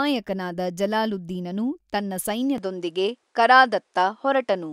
ಅಮಾಯಕನಾದ ಜಲಾಲುದ್ದೀನನು ತನ್ನ ಸೈನ್ಯದೊಂದಿಗೆ ಕರಾದತ್ತ ಹೊರಟನು.